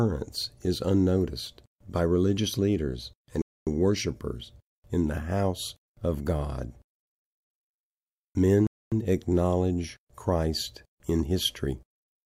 occurrence is unnoticed by religious leaders and worshippers in the house of God men acknowledge Christ in history,